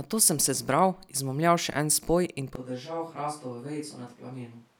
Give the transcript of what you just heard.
Nato sem se zbral, izmomljal še en spoj in podržal hrastovo vejico nad plamenom.